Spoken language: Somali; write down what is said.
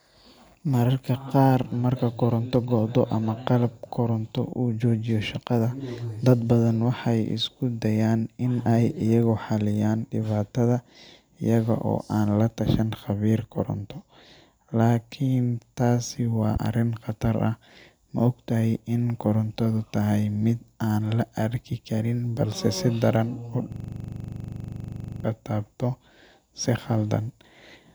Mararka qaar marka Korantada go'odo ama qalab Koronto uu jujiyo shaqada dad badan waxa iskudayan in aay iyagu xaliyan dipatada iyaga o aan latashan khabir Koronto. Laakin taasi wa arin qatar ah maogtahay in Koronto tahay mid aan laarki karin balse sidaran udawici taabto si khaldan